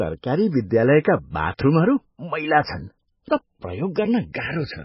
सरकारी विद्यालयका बाथरुमहरू मैला छन् र प्रयोग गर्न गाह्रो छ।